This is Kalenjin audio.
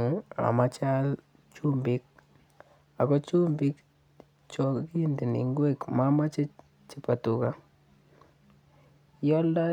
nguun omoche aal chumbik ako chumbik chon kindoi ingwek momoche chebo tuka ioldoi